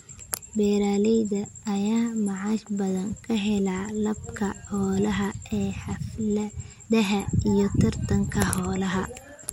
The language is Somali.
Beeralayda ayaa macaash badan ka hela iibka xoolaha ee xafladaha iyo tartanka xoolaha.